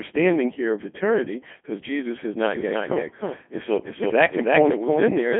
understanding here of eternity because Jesus has not yet come. And so, if that component was in there,